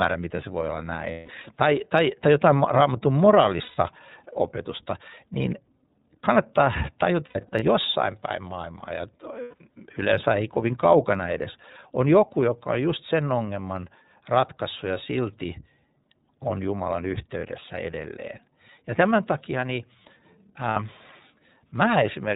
miten se voi olla näin, tai, tai, tai jotain raamatun moraalista opetusta, niin kannattaa tajuta, että jossain päin maailmaa, ja yleensä ei kovin kaukana edes, on joku, joka on just sen ongelman ratkaissut ja silti on Jumalan yhteydessä edelleen. Ja tämän takia niin, äh, Mä esimerkiksi